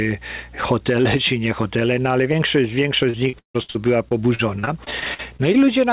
hotele, czy nie hotele, no ale większość, większość z nich po prostu była poburzona. No i ludzie